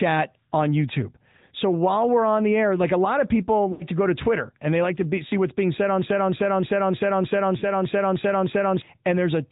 chat on YouTube. So while we're on the air, like a lot of people like to go to Twitter and they like to be, see what's being said on and there's a